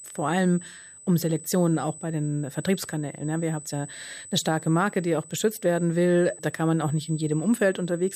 vor allem um Selektionen auch bei den Vertriebskanälen. Ja, ne? wir haben ja eine starke Marke, die auch beschützt werden will. Da kann man auch nicht in jedem Umfeld unterwegs